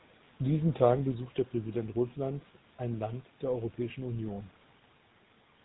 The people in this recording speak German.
In diesen Tagen besucht der Präsident Russlands ein Land der Europäischen Union.